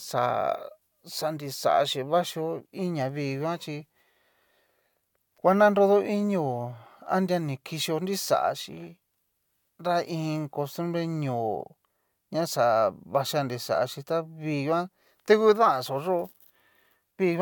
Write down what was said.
ñaxa. xa ni xaxhí vaxhio, iin ñaa vii nguan chí ngua'nanrodo inió, anria ni kixo nrixachí nra iin costumbre ñóo ña xa vechia nri xachíi tá vii nguan, ta ngu daxoyó vii